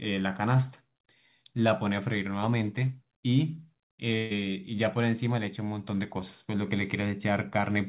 eh, la canasta la pone a freír nuevamente y, eh, y ya por encima le echa un montón de cosas. Pues lo que le quieras echar, carne,